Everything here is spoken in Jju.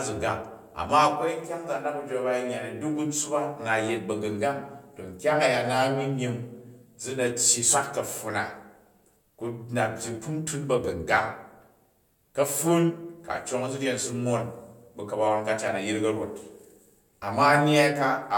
a̱zigak. Ammai aku ai nkyang zaan na bajju ba, ba yin yya ni, duk bu tssup a na yet ba̱gu̱ngang nkyang a̱ya nna a̱ni myin zina tyyi u̱ swat kapfun na rot na byyi kpuntun ba̱gu̱ngang. Kaptun ku a cong azinyen si mon bu ka̱bawon, ka cat na yrik a̱ rot, amma nnyyai ka, a̱